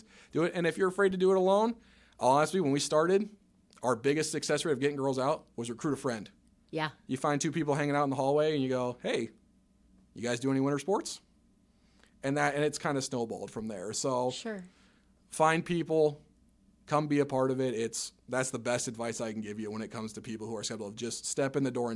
do it and if you're afraid to do it alone i'll ask you when we started our biggest success rate of getting girls out was recruit a friend yeah you find two people hanging out in the hallway and you go hey you guys do any winter sports and that and it's kind of snowballed from there so sure find people come be a part of it. It's that's the best advice I can give you when it comes to people who are skeptical. Just step in the door and